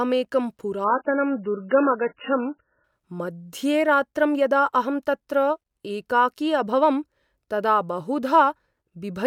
अहमेकं पुरातनं दुर्गम् अगच्छम्, मध्येरात्रं यदा अहं तत्र एकाकी अभवम् तदा बहुधा